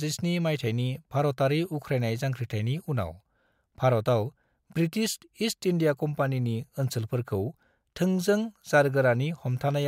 मायथाइनि भारातारि उख्रायनाय जांख्रिथायनि उनाव, भारतआव ब्रिटिष ईस्ट इंडिया कम्पानीनि ओनसोलफोरखौ थोंजों जारगोरानि हमथानायाव